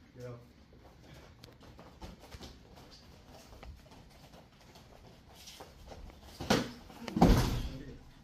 Yeah. Oh,